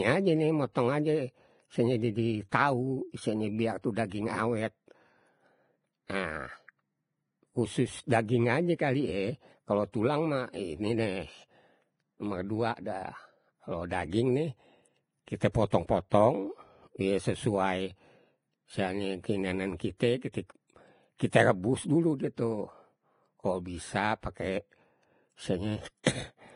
aje nih motong aje istilahnye jadi tau, istilahnye biar itu daging awet nah khusus daging aje kali ye, kalau tulang mah ini deh nomor dua dah kalau daging nih, kite potong potong ye sesuai misalnye keinginan kite kite, kite rebus dulu deh tu kalau bisa pakai misalnye